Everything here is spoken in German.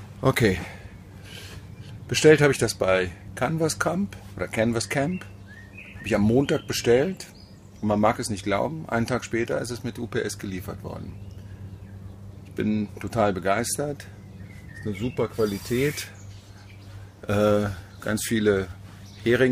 Okay. Bestellt habe ich das bei Canvas Camp oder Canvas Camp. Habe ich am Montag bestellt. Und man mag es nicht glauben, einen Tag später ist es mit UPS geliefert worden. Ich bin total begeistert. Ist eine super Qualität. Äh, ganz viele Heringe